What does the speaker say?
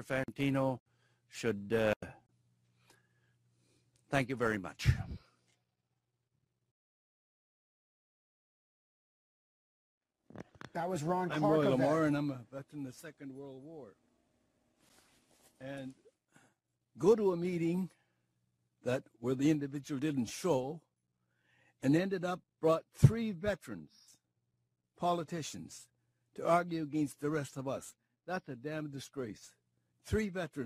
Fantino should uh, thank you very much. That was Ron I'm Roy Lamore, and I'm a veteran of the Second World War. And go to a meeting that where the individual didn't show and ended up brought three veterans, politicians, to argue against the rest of us. That's a damn disgrace. Three veterans